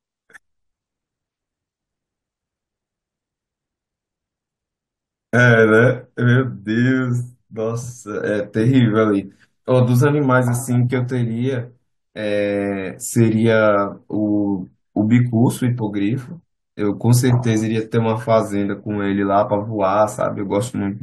É, né? Meu Deus, nossa, é terrível ali. Ó, dos animais assim que eu teria é, seria o, o bicurso, o hipogrifo. Eu com certeza iria ter uma fazenda com ele lá para voar, sabe? Eu gosto muito